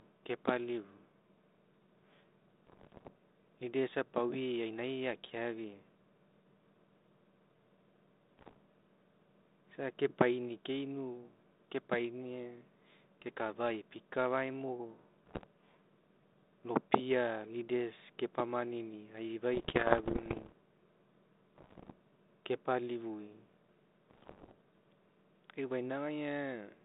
kepalifua leaders apaoi ainai akeafia isa kepaini keinu kepani aga kekafai pikafaimo lopia leaders kepamanini aifai kea'afunii kepalifua ke ufainagai aga